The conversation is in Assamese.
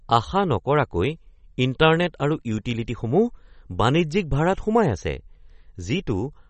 আশা নকৰাকৈ ইণ্টাৰনেট আৰু ইউটিলিটিসমূহ বাণিজ্যিক ভাৰাত সোমাই আছে যিটো